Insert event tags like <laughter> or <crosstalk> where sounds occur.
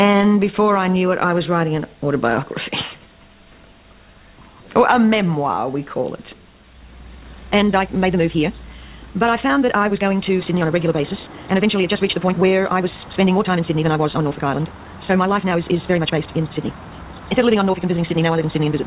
And before I knew it, I was writing an autobiography. <laughs> or a memoir, we call it. And I made the move here. But I found that I was going to Sydney on a regular basis and eventually it just reached the point where I was spending more time in Sydney than I was on Norfolk Island. So my life now is, is very much based in Sydney. Instead of living on Norfolk and visiting Sydney, now I live in Sydney and visit Norfolk.